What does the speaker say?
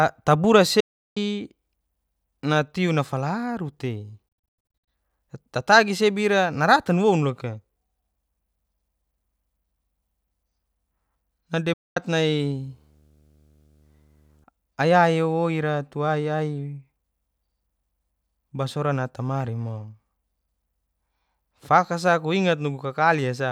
Tabura sebi ntiu nafalaru tei tatagi sebi ira naratan woun loka ayai woi ira tu ayai basoran ata mari faka sa ku ingat nugu kakalia sa